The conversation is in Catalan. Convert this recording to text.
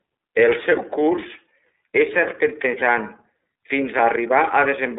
El seu curs és serpentejant fins a arribar a